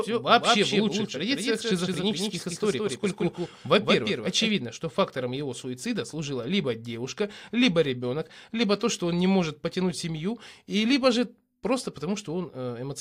все вообще в лучших традициях шизофренических историй, поскольку, во-первых, очевидно, что фактором его суицида служила либо девушка, либо ребенок, либо то, что он не может потянуть семью, и либо же просто потому, что он э,